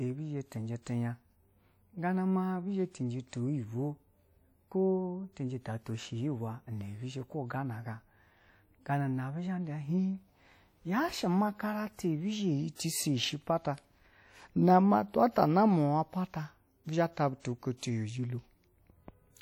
gana ma bi zhe cenje to oyibwu kwo cenje atwa ishi yi bwa na bu zhi ko gana ga, ganana abuzha ba hin, yashi omakarata bizhe iyi tu se shi abata na me twa na na wa pata, bizha ta bi tu oko tiyejilo,